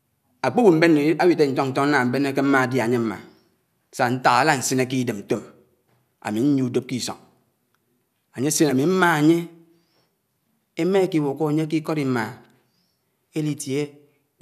ákpùwù ùbéné áwídé ñchóñ-ñchóñ náñá ábéné ké mmádiá ányé mmá, sá ñtáhá álá ñsinné k’ídém ñtòm ámì ñyié ùdob k’isòñ, ányésín ámì mmá ányé. Émáíkí wùkó ányé k’ikós ìmmá, étítié